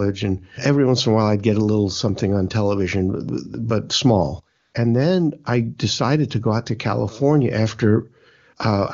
and every once in a while I'd get a little something on television, but small. And then I decided to go out to California after uh,